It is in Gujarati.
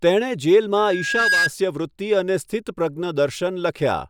તેણે જેલમાં 'ઈશાવાસ્ય વૃત્તિ' અને 'સ્થિતપ્રજ્ઞ દર્શન' લખ્યા.